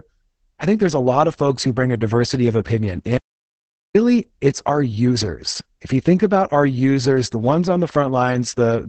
I think there's a lot of folks who bring a diversity of opinion. And really, it's our users. If you think about our users, the ones on the front lines, the,